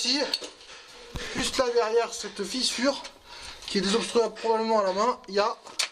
juste là derrière cette fissure, qui est désobstruable probablement à la main, il y a